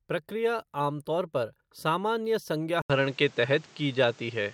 प्रक्रिया आमतौर पर सामान्य संज्ञाहरण के तहत की जाती है।